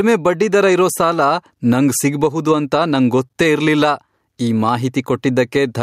ಕಡ್ಮೆ ಬಡ್ಡಿದರ ಇರೋ ಸಾಲ ನಂಗ್ ಸಿಗ್ಬಹುದು ಅಂತ ನಂಗೊತ್ತೇ ಇರ್ಲಿಲ್ಲ. ಈ ಮಾಹಿತಿ ಕೊಟ್ಟಿದ್ದಕ್ಕೆ